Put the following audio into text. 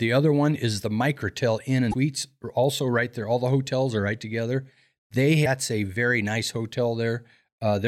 the other one is the Microtel Inn and Suites, also right there. All the hotels are right together. They that's a very nice hotel there. Uh, they're